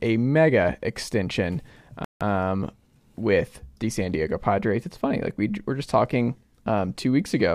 a mega extension um, with the San Diego Padres. It's funny, like we were just talking um, two weeks ago,